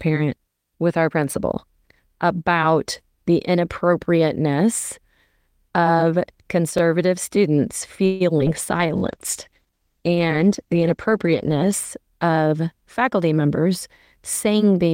with our principal about the inappropriateness mm-hmm. of conservative students feeling silenced and the inappropriateness of faculty members saying these